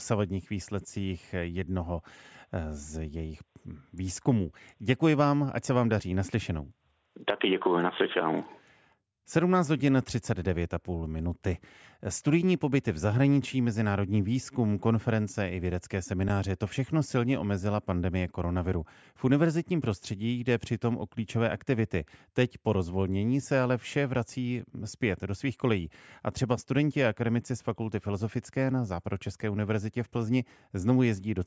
dosavadních výsledcích jednoho eh, z jejich výzkumů. Děkuji vám, ať se vám daří. Naslyšenou. Taky děkuji, naslyšenou. 17 hodin 39,5 minuty. Studijní pobyty v zahraničí, mezinárodní výzkum, konference i vědecké semináře, to všechno silně omezila pandemie koronaviru. V univerzitním prostředí jde přitom o klíčové aktivity. Teď po rozvolnění se ale vše vrací zpět do svých kolejí. A třeba studenti a akademici z Fakulty filozofické na Západočeské univerzitě v Plzni znovu jezdí do